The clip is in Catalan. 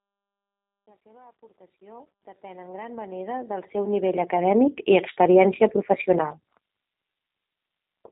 La seva aportació depèn en gran manera del seu nivell acadèmic i experiència professional.